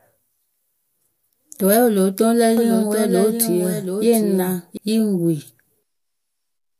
Tʊwɛɛ wɨ lóo toŋ lǝ yɨ ŋ wɛɛ lǒ otuyǝ yɨŋ naŋ yɨŋ wii.